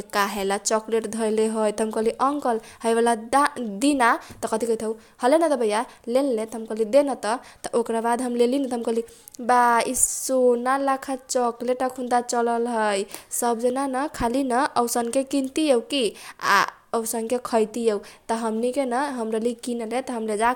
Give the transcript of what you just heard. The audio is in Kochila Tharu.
काहेला चकलेट धैलेहै त हम कहली अंकल इ बाला दा दिना त कथी कहैत हौ हलेन बैया लेनले त हम कहली देनत। ओकरा बाद हम लेलीन त कहली बा इ सोना लाखा चकलेट अखुनता चलल है सब जना न‌ खाली न औसनके किनतीयौ की आ औसनके खैतीयौ। त हमनी के न हम रहली किनले त हम लेजाके